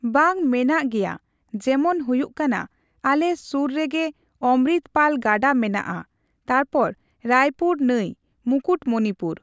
ᱵᱟᱝ ᱢᱮᱱᱟᱜ ᱜᱮᱭᱟ ᱡᱮᱢᱚᱱ ᱦᱩᱭᱩᱜ ᱠᱟᱱᱟ ᱟᱞᱮ ᱥᱩᱨ ᱨᱮᱜᱮ ᱚᱢᱨᱤᱛ ᱯᱟᱞ ᱜᱟᱰᱟ ᱢᱮᱱᱟᱜᱼᱟ ᱛᱟᱯᱚᱨ ᱨᱟᱭᱯᱩᱨ ᱱᱟᱹᱭ, ᱢᱩᱠᱩᱴᱢᱚᱱᱤᱯᱩᱨ᱾